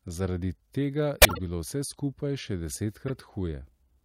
Zaradi tega je bilo vse skupaj še desetkrat huje.